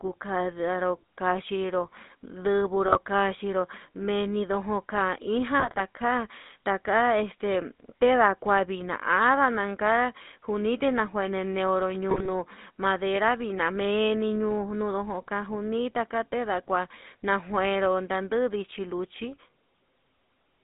kuu kandanro kaxhinró, nduburu kaxhiro mendido ja'a taka taka este tenda kua vina andana anka kunniti na'a njuene niuru ñunuu, madera vina menii ndinu inaka junida kate ndakua nagueru nanduu ndichi luchi.